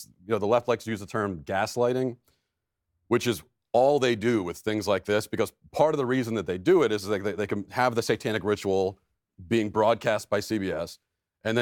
you know, the left likes to use the term gaslighting, which is all they do with things like this, because part of the reason that they do it is that they, they can have the satanic ritual being broadcast by CBS, and then